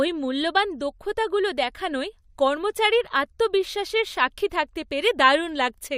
ওই মূল্যবান দক্ষতাগুলো দেখানোয় কর্মচারীর আত্মবিশ্বাসের সাক্ষী থাকতে পেরে দারুণ লাগছে।